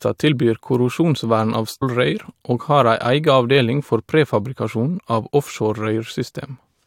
tilbyr korrosjonsvern av stålrøyr , og har ei eiga avdeling for prefabrikasjon av offshore røyrsystem.